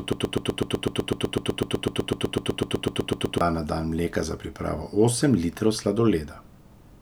da na dan mleka za pripravo osem litrov sladoleda.